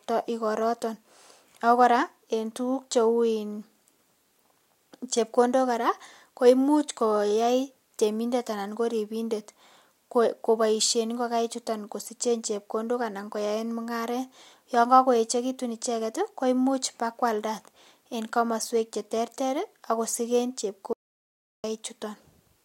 igoroton. AK Koraa en tukuk cheu in chepkondok Koraa ko imuch koyai temindet ana ko ribindet ko koboishen ingokaik chuton kosichen chepkondok anan koyaen mungaret, yon kokoyechekitut icheket tii ko imuch bakwalda en komoswek cheterteri ak kosiken chepkondok ingokaik chuton.